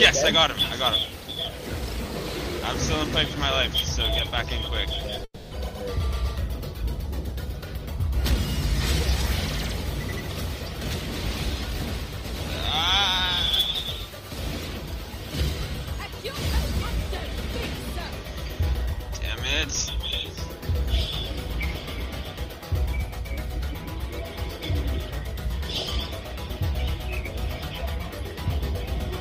yes, I got him, I got him. I'm still in fight for my life, so get back in quick.